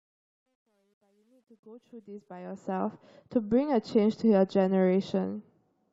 I'm so sorry but you need to go through this by yourself to bring a change to your generation